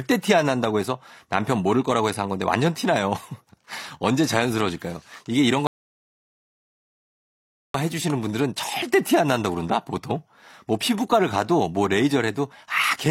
티 안 난다고 해서 남편 모를 거라고 해서 한 건데 완전 티나요. 언제 자연스러워질까요? 이게 이런 거 해주시는 분들은 절대 티 안 난다고 그런다, 보통. 뭐 피부과를 가도 뭐 레이저를 해도 아,